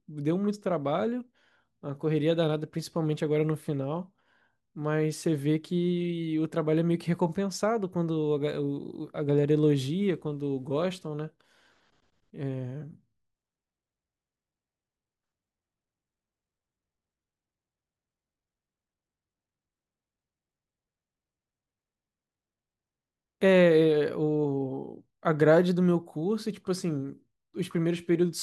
deu muito trabalho, a correria danada, principalmente agora no final, mas você vê que o trabalho é meio que recompensado quando a, ga- o- a galera elogia, quando gostam, né? É, É, é, o, a grade do meu curso, é, tipo assim, os primeiros períodos